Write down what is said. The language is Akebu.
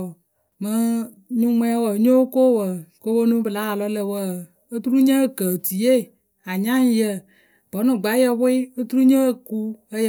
mǝŋ nyuŋmwɛŋwǝ wǝ́ nyóo ko wǝǝ, ko po nuŋ pǝ lah lɔ wǝǝ, oturu nyǝ kǝ otuiye. Anyaŋyǝ, bɔnʊgbaayǝ pwɩ oturu nyo kuŋ ǝ yǝ